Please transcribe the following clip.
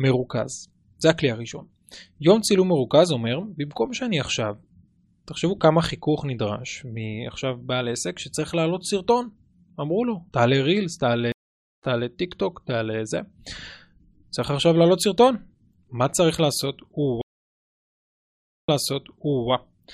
מרוכז. זה הכלי הראשון. יום צילום מרוכז אומר, במקום שאני עכשיו, תחשבו כמה חיכוך נדרש מעכשיו בעל עסק שצריך להעלות סרטון. אמרו לו, תעלה רילס, תעלה תעלה טיק טוק, תעלה זה. צריך עכשיו להעלות סרטון. מה צריך לעשות? או-אה.